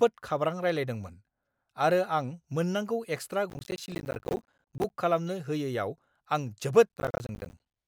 जोबोद खाब्रां रायलायदोंमोन आरो आं मोननांगौ एक्सट्रा गंसे सिलिन्डारखौ बुक खालामनो होयैआव आं जोबोद रागा जोंदों!